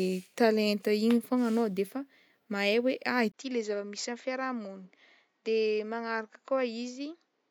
talenta igny fogna anao de efa mahay hoe ah ity le zavamisy am'fiarahamony de magnaraka koa izy